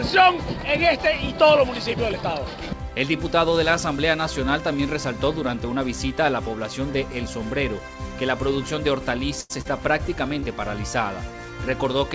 inversión en este y todos los municipios del Estado. El diputado de la Asamblea Nacional también resaltó durante una visita a la población de El Sombrero que la producción de hortalizas está prácticamente paralizada. Recordó que